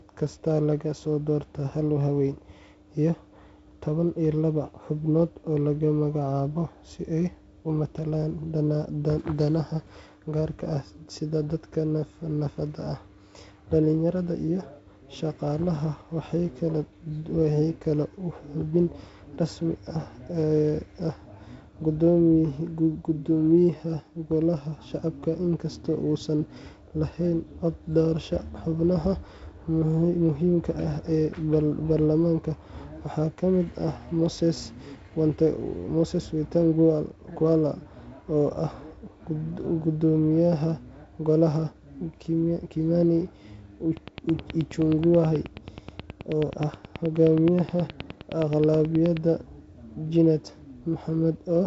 kasta laga soo doorto hal haweeney, iyo laba iyo toban xubnood oo la magacaabo si ay u matalaan danaha gaarka ah sida dadka naafada ah, dhalinyarada, iyo shaqaalaha. Waxaa kale oo xubin rasmi ah ah Guddoomiyaha Golaha Shacabka, inkastoo uusan lahayn cod doorasho. Xubnaha muhiimka ah ee baarlamaanka waxaa ka mid ah Moses Wetang’ula oo ah Guddoomiyaha Golaha, Kimani Ichung’wah oo ah Hogaamiyaha Aqlabiyadda, Junet Mohamed oo.